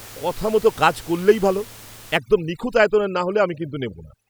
কথা মতো কাজ করলেই ভালো। একদম নিখুঁত আয়তনের না হলে আমি কিন্তু নেবো না।